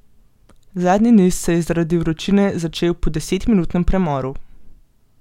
Zadnji niz se je zaradi vročine začel po desetminutnem premoru.